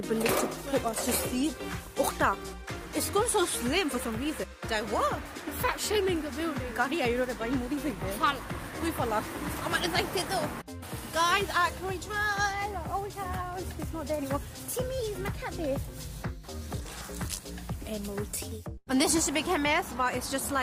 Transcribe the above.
building to put us to sleep. Ukhta. It's gone so slim for some reason. Like what? In fact, shaming the building. are you know the buying movies in there. Fala. We fala. I'm like, it's like, guys at Curry our Old House. It's not there anymore. Timmy is my cat there. M O T. And this is a big MS, but it's just like